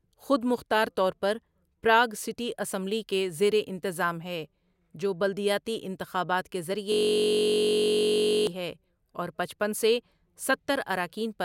خود مختار طور پر پراگ سٹی اسمبلی کے زیر انتظام ہے، جو بلدیاتی انتخابات کے ذریعے ہے اور پچپن سے ستر اراکین